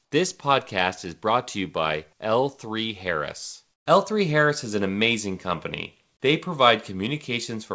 This podcast is brought to you by L3 Harris. L3 Harris is an amazing company. They provide communications for